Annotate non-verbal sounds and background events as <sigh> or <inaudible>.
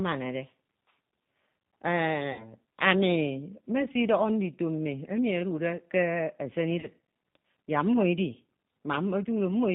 mkemanade, <hesitation> ami mmesidoho ndito mmi emi edide ke esan idid yak mmo edi mbak etudo mmo